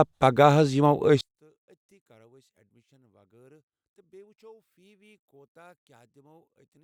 پگہہ حظ یِمو أسۍ تہٕ أتنی کرو أسۍ ایڈمِشن وغیرہ تہٕ بیٚیہِ وٕچھو فی وی کوٗتاہ کیاہ دِمو أتنی